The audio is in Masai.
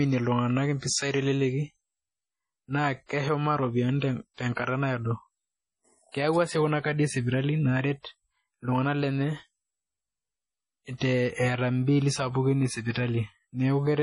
iminie iltung'anak mpisai te leleki naa keshumaa ropiani tenkata naado. Keyauwa sii kuna kadii e sipitali naaret iltung'anak lenye eeta imbiili sapukin e sipitali. Neeku